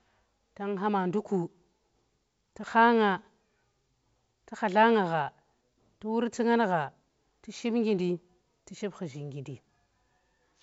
khatla nga gha tu wurtu ngan gha tu ship ngindi,